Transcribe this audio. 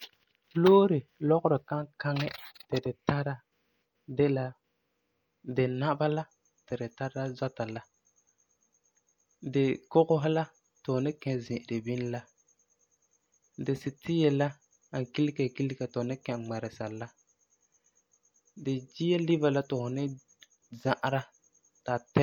Loore legerɔ kankaŋi ti tu tara de la di naba la, ti di tara zɔta la, di kugesi la ti fu ni kɛ zi'ire bini la, di sitiia la n ani kilega kilega ti fu ni kɛ ŋmɛresa la, di gear leaver la ti fu ni <za'ara> ti a